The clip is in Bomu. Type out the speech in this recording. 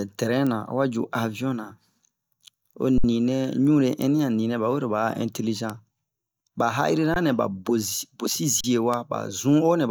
train na awa ju avion na oninɛ ɲure ɛnɛa ninɛ bawero ba'a intelligent ba ya'irina nɛ ba bo bosi ziewa ba zu'onɛ